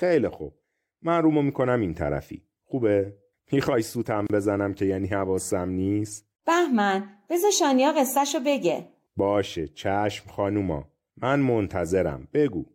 خیلی خوب من رومو میکنم این طرفی خوبه میخوای سوتم بزنم که یعنی حواسم نیست بهمن بذار شانیا قصهشو بگه باشه چشم خانوما من منتظرم بگو